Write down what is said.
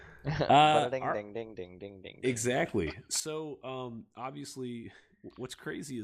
Uh, ding, our, ding, ding, ding, ding, ding. Exactly. So, um, obviously, what's crazy